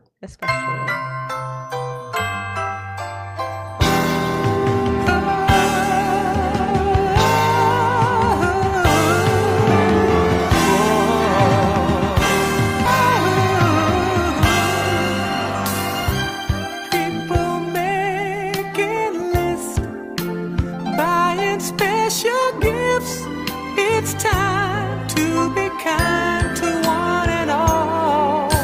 Especially.